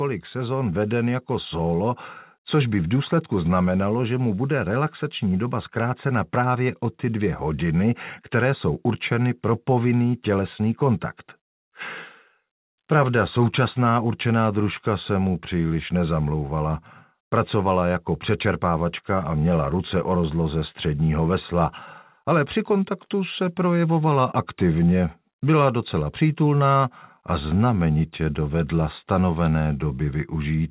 několik sezon veden jako solo, což by v důsledku znamenalo, že mu bude relaxační doba zkrácena právě o ty dvě hodiny, které jsou určeny pro povinný tělesný kontakt. Pravda, současná určená družka se mu příliš nezamlouvala – Pracovala jako přečerpávačka a měla ruce o rozloze středního vesla, ale při kontaktu se projevovala aktivně, byla docela přítulná a znamenitě dovedla stanovené doby využít.